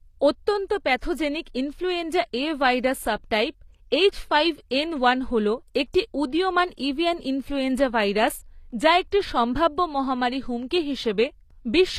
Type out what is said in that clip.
অত্যন্ত pathogenic influenza 'A' virus subtype 'H five N one' হল একটি উদীয়মান এভিয়ান ইনফ্লুয়েঞ্জা ভাইরাস, যা একটি সম্ভাব্য মহামারী হুমকি হিসেবে